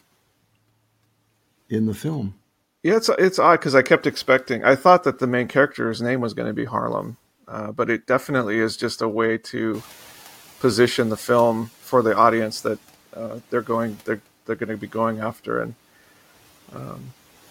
in the film. Yeah, it's it's odd because I kept expecting. I thought that the main character's name was going to be Harlem, uh, but it definitely is just a way to position the film for the audience that uh, they're going they're they're going to be going after, and um,